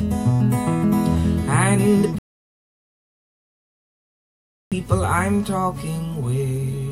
people I'm talking with.